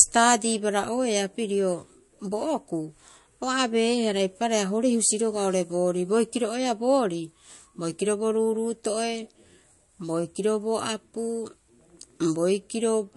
staadii bara'oeaa pirio bo okuu, o a abeehara eipaareha hori husi roga'a oo'ore boorii. Boikiro oeaa boorii, boikiro bo ruuruuto'e, boikiro bo apuu, boikiro